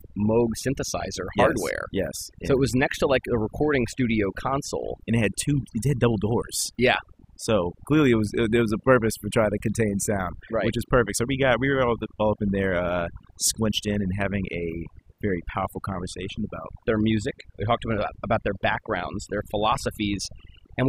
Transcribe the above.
Moog synthesizer hardware. Yes. yes so it was next to like a recording studio console. And it had two. It had double doors. Yeah. So clearly, it was it, there was a purpose for trying to contain sound, right. which is perfect. So we got we were all, all up in there, uh, squinched in and having a very powerful conversation about their music. We talked about about their backgrounds, their philosophies, and